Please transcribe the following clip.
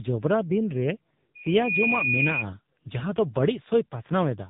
ᱡᱚᱵᱨᱟ ᱵᱤᱱ ᱨᱮ ᱥᱮᱭᱟ ᱡᱚᱢᱟᱜ ᱢᱮᱱᱟᱜᱼᱟ ᱡᱟᱦᱟᱸ ᱫᱚ ᱵᱟᱹᱲᱤᱡ ᱥᱚᱭ ᱯᱟᱥᱱᱟᱣ ᱮᱫᱟ ᱾